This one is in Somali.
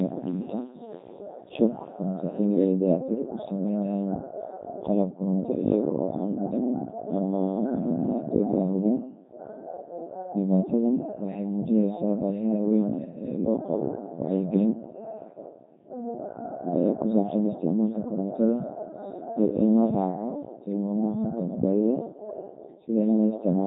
u dhinta shoog koronto xilli ay dayactir ku sameynayaan qalab koronto iyaga oo aan damin amaanadooda hubin. Dhibaatadan waxay muujinaysaa baahida weyn ee loo qabo wacyigelin ku saabsan isticmaalka korontada iyo in la raaco tilmaamaha badbaadada, sida in la isticmaalo